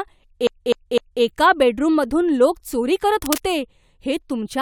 एका बेडरूममधून लोक चोरी करत होते हे तुमच्या